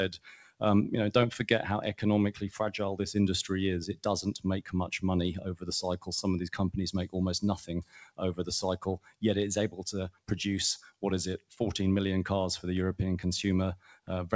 Um, you know, don't forget how economically fragile this industry is. It doesn't make much money over the cycle. Some of these companies make almost nothing over the cycle, yet it is able to produce, what is it, 14 million cars for the European consumer, uh,